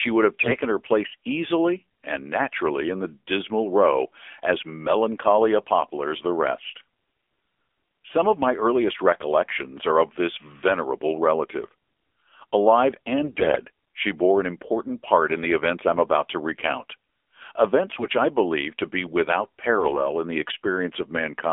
she would have taken her place easily and naturally in the dismal row, as melancholy a poplar as the rest. Some of my earliest recollections are of this venerable relative. Alive and dead, she bore an important part in the events I'm about to recount, events which I believe to be without parallel in the experience of mankind.